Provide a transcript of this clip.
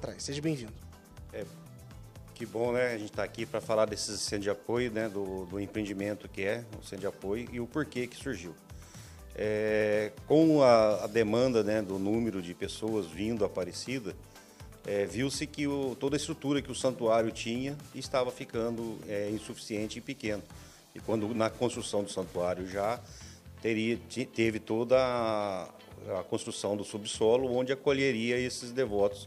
atrás. Seja bem-vindo. É, que bom, né? A gente está aqui para falar desses, centro de apoio, né? Do, do empreendimento que é o centro de apoio e o porquê que surgiu. É, com a, a demanda né, do número de pessoas vindo a Aparecida, é, viu-se que o, toda a estrutura que o santuário tinha estava ficando é, insuficiente e pequena. E quando na construção do santuário já teria, teve toda a, a construção do subsolo, onde acolheria esses devotos